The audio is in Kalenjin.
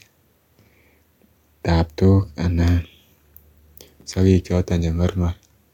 taptok anan sokek choton chengorgor